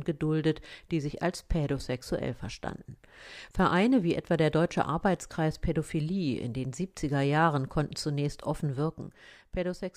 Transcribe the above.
geduldet, die sich als pädosexuell verstanden. Vereine wie etwa der Deutsche Arbeitskreis Pädophilie in den 70er 1900er Jahren konnten zunächst offen wirken. Pädosexuelle